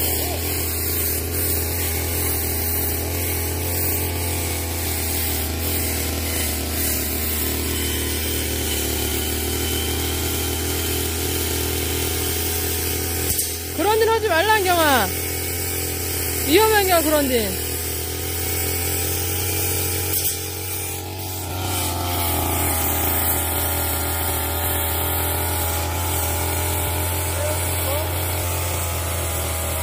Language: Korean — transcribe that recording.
그런 일 하지 말란경아 위험한겨 그런 일